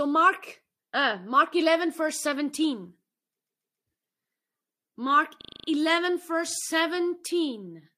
Mark uh, Mark 11, verse 17. Mark 11, verse 17.